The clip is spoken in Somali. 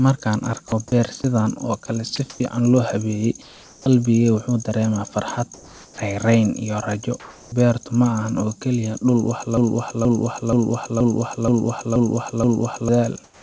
Markaan arko beer sidan oo kale ah oo si fiican loo habeeyey, qalbigayga wuxuu dareemayaa farxad, raynrayn, iyo rajo. Beertu ma aha oo keliya dhul wax lagu dadaal,